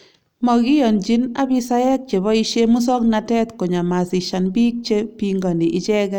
Magiiyanchin abisayek che boisye musoknotet konyamasisyan biik che bingani icheket